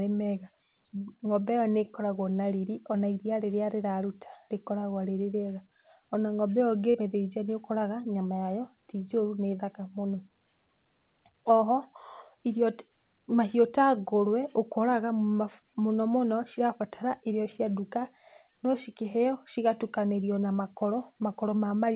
marĩ mega. Ng'ombe ĩyo nĩ ĩkoragwo na rĩrĩ ona ĩriya rĩrĩa rĩraruta rĩkoragwo rĩrĩa rĩega, ona ng'ombe ĩyo ũngĩmĩthĩnja nĩ ũkoraga nyama yayo ti njũru nĩ thaka mũno. Oho mahiũ ta ngũrwe ũkoraga mũno mũno cirabatara irio cia nduka no cikĩheyo cigatukanĩrio na makoro ma